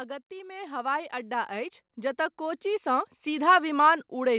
अगत्तीमे हवाइ अड्डा अछि, जतय कोच्चिसँ सीधा विमान उड़ैत